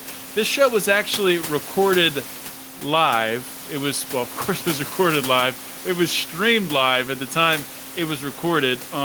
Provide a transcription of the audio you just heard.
this show was actually recorded live. It was, well, of course, it was recorded live. It was streamed live at the time it was recorded